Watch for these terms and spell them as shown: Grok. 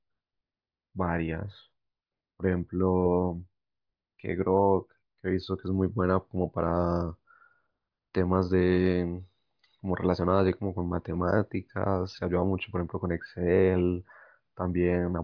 varias. Por ejemplo, que Grok, que he visto que es muy buena como para temas de, como relacionadas así como con matemáticas, se ayuda mucho, por ejemplo, con Excel, también a